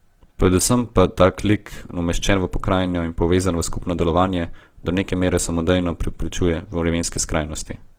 Predvsem pa tak lik, umeščen v pokrajino in povezan v skupno delovanje, do neke mere samodejno preprečuje vremenske skrajnosti.